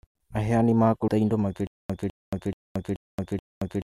Aheani makũruta indo makĩria